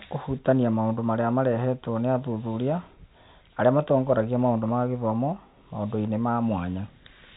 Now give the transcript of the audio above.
kũhutania maũndũ marĩa marehetwo nĩ athuthuria arĩa matongoragia maũndũ ma gĩthomo maũndũ-inĩ ma mwanya.